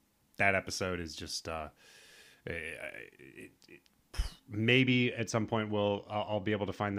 that episode is just uh, eh, eh, it, it, maybe at some point we'll I'll, be able to find